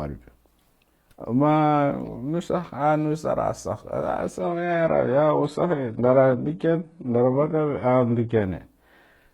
wharba amma nusaha nusara asah asah yayara yaa a usahe ndara ndiken ndara vakagh a ndikene